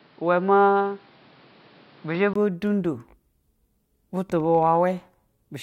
wɛ ma bɛ zha ba dendo butu bu i wɛ wɛ, bu